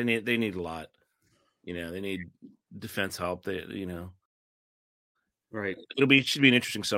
need they need a lot. You know they need defense help. They you know right. It'll be should be an interesting summer